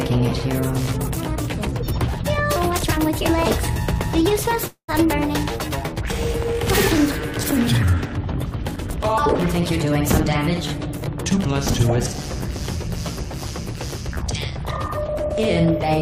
breaking it, hero with your legs. Do you smell something burning? Oh, you think you're doing some damage? Two plus two is... In base